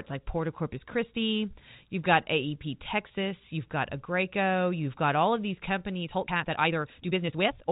like Port of Corpus Christi, you've got AEP Texas, you've got Aggreko you've got all of these companies, HOLT CAT, that either do business with